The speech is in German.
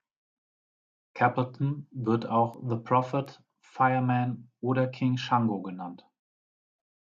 Capleton wird auch „the prophet“, „Fireman“ oder „king shango“ genannt.